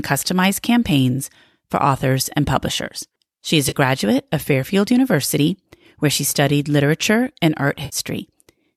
customized campaigns for authors and publishers. She is graduate of Fairfield University, where she studied literature and art history.